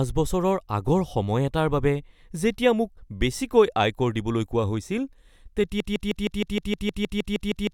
বছৰৰ আগৰ সময় এটাৰ বাবে যেতিয়া মোক বেছিকৈ আয়কৰ দিবলৈ কোৱা হৈছিল তেতিয়া